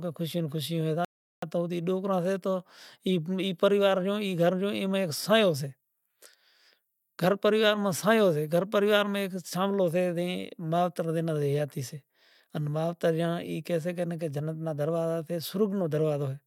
رو مالک سے ای کہیسے خرید کر تو ای ماں رو فرض بنڑے گیو۔ آن فرض ماں نے فرض ماں کو کوتاہی نہیں کروں، تمیں مناں دکھشنا آلشو تو موں مانڑا ناں ہڑگائیس نکے نہیں ہڑگاواں پسے تاراڈے شوں کرے سے پوتانوں وائلو ہوسے ای وائلو پھاڑے ان راجا ہریچند ناں آلے سے اے راجا ہریچند ہوے آلو تمای دکھشنڑا ہوے مڑو نے ہڑگاوو۔